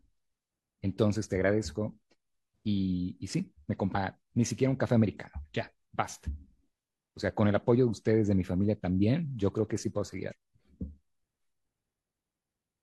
Entonces te agradezco y, y sí, me comprometo a ni siquiera un café americano, ya, basta. O sea, con el apoyo de ustedes, de mi familia también, yo creo que sí puedo seguir